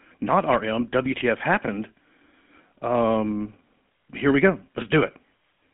not RM, WTF happened, um, here we go. Let's do it.